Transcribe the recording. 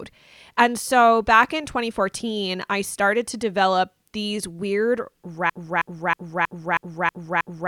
And so back in 2014, I started to develop these weird fingers